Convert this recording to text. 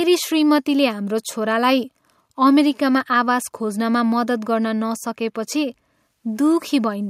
मेरी श्रीमतीले हाम्रो छोरालाई अमेरिकामा आवास खोज्नमा मद्दत गर्न नसकेपछि दुखी भइन्।